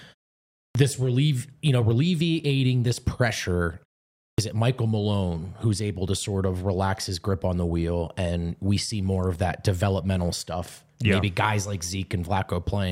this relieve, you know, alleviating this pressure? Is it Michael Malone who's able to sort of relax his grip on the wheel and we see more of that developmental stuff? Yeah. Maybe guys like Zeke and Vlatko playing